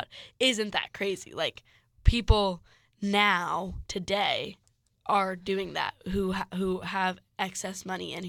isn't that crazy. Like people now today are doing that who ha- who have excess money and